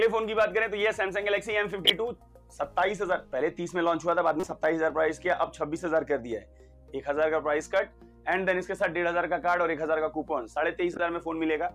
phone की बात करें तो ये Samsung Galaxy M fifty two सत्ताईस हजार पहले तीस में लॉन्च हुआ था बाद में सत्ताईस हजार प्राइस किया अब छब्बीस हजार कर दिया है एक हजार का प्राइस कट एंड देन इसके साथ डेढ़ हजार का कार्ड और एक हजार का कूपन साढ़े तेईस हजार में फोन मिलेगा